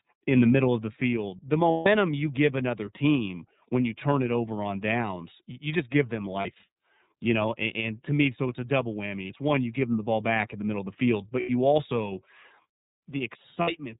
in the middle of the field, the momentum you give another team when you turn it over on downs, you just give them life you know and, and, to me so it's a double whammy it's one you give them the ball back in the middle of the field but you also the excitement